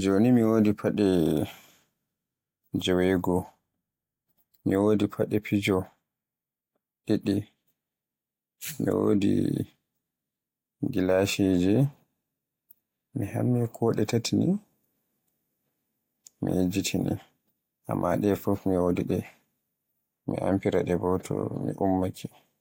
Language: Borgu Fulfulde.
Joni mi wodi faɗe jewegoo, mi wodi faɗe fijo ɗiɗi, mi wodi gilashije, mi hammi ko ɗe tati, mi yejjiti ni, amma ɗe fuf mi wodi ɗe, mi amfira ɗe bo to mi ummaake.